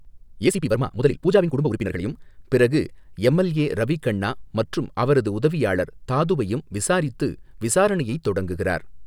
ACP Varma முதலில் பூஜாவின் குடும்ப உறுப்பினர்களையும் பிறகு எம்எல்ஏ ரவி கண்ணா மற்றும் அவரது உதவியாளர் தாதுவையும் விசாரித்து விசாரணையைத் தொடங்குகிறார்.